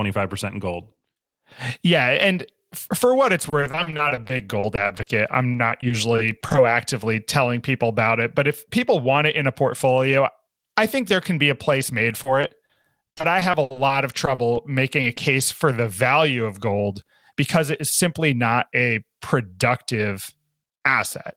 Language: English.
25% in gold. Yeah. And for what it's worth, I'm not a big gold advocate. I'm not usually proactively telling people about it, but if people want it in a portfolio, I think there can be a place made for it. But I have a lot of trouble making a case for the value of gold because it is simply not a productive asset.